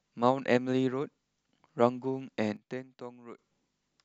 Mount Emily Road Ranggung and Teng Tong Road